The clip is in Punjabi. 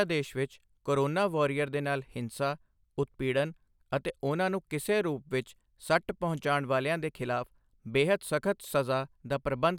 ਅਧਿਆਦੇਸ਼ ਵਿੱਚ ਕੋਰੋਨਾ ਵੋਰੀਅਰ ਦੇ ਨਾਲ ਹਿੰਸਾ, ਉਤਪੀੜਨ ਅਤੇ ਉਨ੍ਹਾਂ ਨੂੰ ਕਿਸੇ ਰੂਪ ਵਿੱਚ ਸੱਟ ਪਹੁੰਚਾਉਣ ਵਾਲਿਆਂ ਦੇ ਖ਼ਿਲਾਫ਼ ਬੇਹੱਦ ਸਖ਼ਤ ਸਜ਼ਾ ਦਾ ਪ੍ਰਬੰਧ